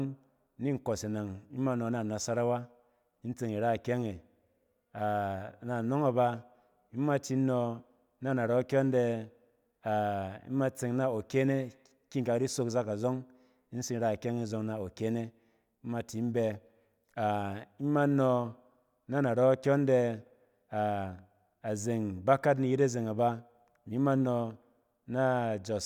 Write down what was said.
ni ni nkↄs e nang, in tseng ira kyɛng e zↄng na kogi state. Ima nↄ na abuja ira ikyɛng e zↄng na abuja, na ma nↄng ni nkↄs e nang ima nↄ na nasarawa in tseng ira kyɛng e. A-na nↄng aba ima nↄ na narↄ kyↄn dɛ ima tseng na okene iki kak di sok zak azↄng in tsin ra ikyɛng e zↄng na okene. Ima tin bɛ-ɛ-ima nↄ na naↄ kyↄn dɛ a-azeng bakat ni iyit azeng ba. Imi ma nↄ na jos